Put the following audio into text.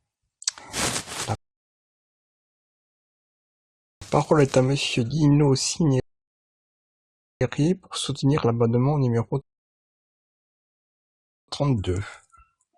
La parole est à Monsieur Dino Cinieri, pour soutenir l’amendement numéro trente-deux.